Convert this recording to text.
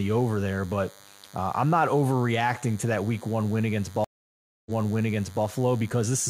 the over there. But uh, I'm not overreacting to that week one win against Buffalo because this is